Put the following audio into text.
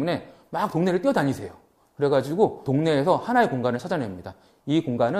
때문에 막 동네를 뛰어다니세요. 그래가지고 동네에서 하나의 공간을 찾아냅니다. 이 공간은